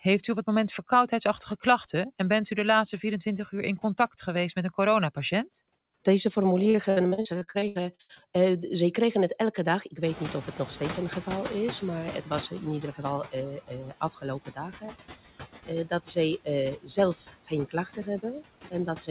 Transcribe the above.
Heeft u op het moment verkoudheidsachtige klachten en bent u de laatste 24 uur in contact geweest met een coronapatiënt? Deze formulieren hebben de mensen gekregen. Uh, ze kregen het elke dag. Ik weet niet of het nog steeds een geval is, maar het was in ieder geval uh, afgelopen dagen. dat zij zelf geen klachten hebben en dat zij